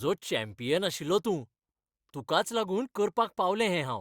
Champion आशिल्लो तूं! तुकाच लागून करपाक पावलें हें हांव.